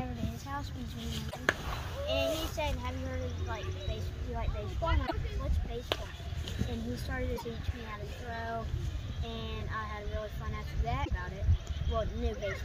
and And he said, have you heard of like you like baseball? And I like, what's baseball? And he started teach me how to throw and I had really fun after that about it. Well, knew baseball.